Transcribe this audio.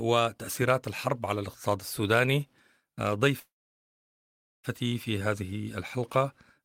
وتاثيرات الحرب على الاقتصاد السوداني آه، ضيفتي في هذه الحلقه